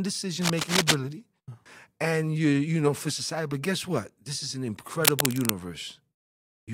decision making ability, and you you know for society. But guess what? This is an incredible universe. You're